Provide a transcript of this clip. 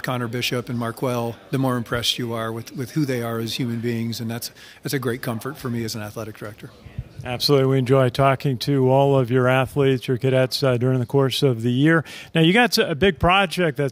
Connor Bishop and Marquel, the more impressed you are with, with who they are as human beings. And that's, that's a great comfort for me as an athletic director. Absolutely. We enjoy talking to all of your athletes, your cadets uh, during the course of the year. Now, you got a big project that's